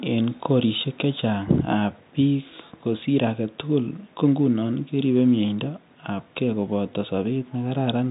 ing korishek chechang ap pik ko sir agei tugul ko nguno keripe mieindo ap kei kopoto sobet ne kararan